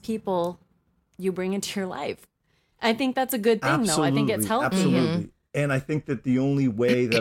people you bring into your life. I think that's a good thing Absolutely. though. I think it's healthy. Absolutely. Mm-hmm and I think that the only way that